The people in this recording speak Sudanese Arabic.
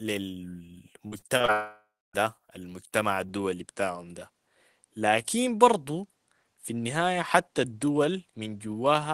للمجتمع ده المجتمع الدولي بتاعهم ده، لكن برضو في النهاية حتى الدول من جواها